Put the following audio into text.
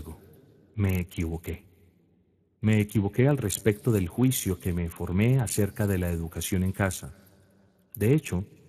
algo, me equivoqué. Me equivoqué al respecto del juicio que me formé acerca de la educación en casa. De hecho,